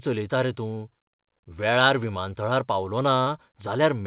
चलयता रे तूं? वेळार विमानतळार पावलो ना जाल्यार